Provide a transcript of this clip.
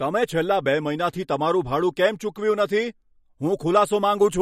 તમે છેલ્લા બે મહિનાથી તમારું ભાડું કેમ ચૂકવ્યું નથી? હું ખુલાસો માંગું